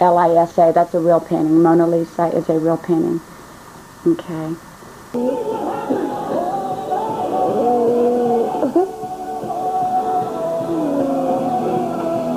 That's a real painting. Mona Lisa is a real painting. Okay. There